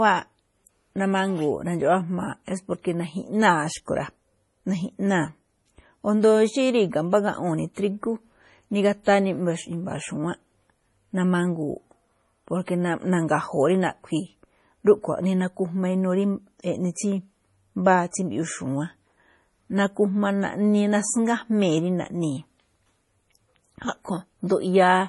guꞌwáaꞌ namangu̱u̱ꞌ nandxaꞌwá jmaa̱ es porke najiꞌnáa̱ xúꞌkhue̱n rá, najiꞌnáa̱ o asndo xí riga̱ mbá gaꞌwoo̱ nitrigú, nigataa neꞌne i̱mba̱a̱ xu̱wánꞌ, namangu̱u̱ꞌ porke nanga̱jo̱o̱ꞌ rí naꞌkhui̱i̱ rúꞌkhue̱n jaꞌnii nakujma inuu rí, eꞌne tsí mbáa tsí mbiꞌyuu xu̱wánꞌ. Nakujmaa naꞌnii̱ nasngájmee̱ rí naꞌnii̱, khaꞌwo nduꞌyáá